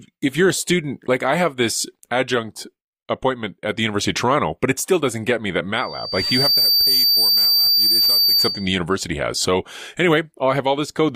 if you're a student, like I have this adjunct appointment at the University of Toronto, but it still doesn't get me that MATLAB. Like you have to have pay for MATLAB. It's not like something the university has. So anyway, i have all this code